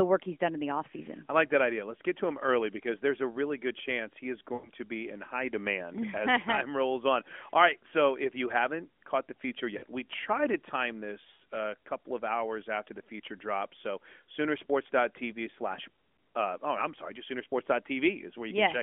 the work he's done in the offseason. I like that idea. Let's get to him early because there's a really good chance he is going to be in high demand as time rolls on. All right. So if you haven't caught the feature yet, we try to time this a uh, couple of hours after the feature drops. So Soonersports.tv slash uh, oh, I'm sorry, just TV is where you yes. can